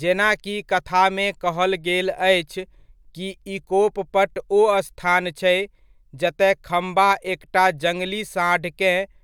जेनाकि कथामे कहल गेल अछि कि इकोप पट ओ स्थान छै जतय खम्बा एकटा जङ्गली सांढकेँ